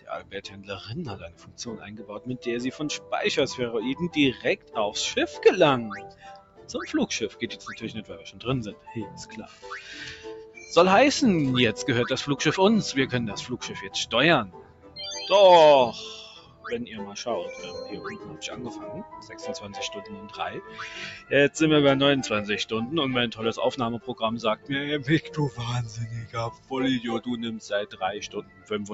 Der Albert-Händlerin hat eine Funktion eingebaut, mit der sie von Speichersphäroiden direkt aufs Schiff gelangen. Zum Flugschiff. Geht jetzt natürlich nicht, weil wir schon drin sind. Hey, ist klar. Soll heißen, jetzt gehört das Flugschiff uns. Wir können das Flugschiff jetzt steuern. Doch wenn ihr mal schaut, ähm, hier unten habe ich angefangen, 26 Stunden und 3. Jetzt sind wir bei 29 Stunden und mein tolles Aufnahmeprogramm sagt mir, Mick, du wahnsinniger Vollidiot, du nimmst seit 3 Stunden